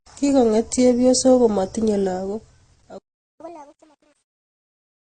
kigonget chepyosok komatinyei lagook ago lagoob chematinyei sigiik